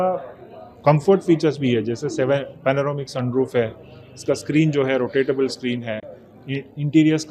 comfort features भी है जैसे सेवन पेनारोमिक सनरूफ है इसका स्क्रीन जो है रोटेटेबल स्क्रीन है इंटीरियर्स